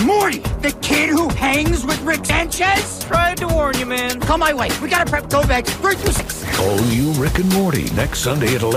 Morty, the kid who hangs with Rick Sanchez? Tried to warn you, man. Call my wife. We gotta prep go bags 3 through 6. All new Rick and Morty next Sunday at